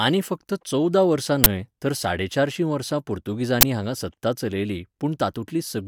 आनी फक्त चवदा वर्सां न्हय तर साडे चारशीं वर्सां पुर्तूगीजानी हांगा सत्ता चलयली पुण तातूंतली सगळी